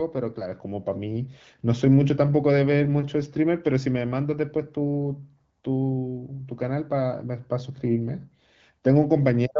pero claro, es como para mí, no soy mucho tampoco de ver mucho streamer, pero si me mandas después tu, tu, tu canal para suscribirme. Tengo un compañero,